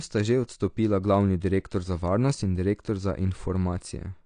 sta že odstopila glavni direktor za varnost in direktor za informacije.